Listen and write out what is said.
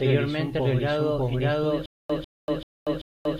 Posteriormente realizó un postgrado en Estudios